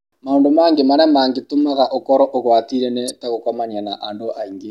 Maũndu mangĩ arĩa mangĩtũmaga ũkorũo ũgwati-inĩ nĩ ta gũkomania na andũ aingĩ.